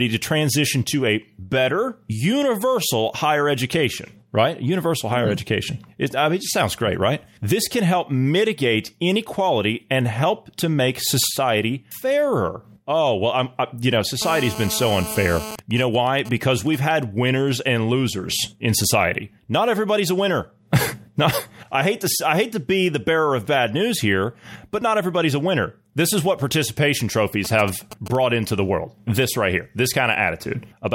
to transition to a better universal higher education, right? Universal higher mm-hmm. education. It, I mean, it sounds great, right? This can help mitigate inequality and help to make society fairer. Oh, well, I'm, I, you know, society's been so unfair you know why? Because we've had winners and losers in society. Not everybody's a winner. not, I hate to I hate to be the bearer of bad news here, but not everybody's a winner. This is what participation trophies have brought into the world. This right here, this kind of attitude about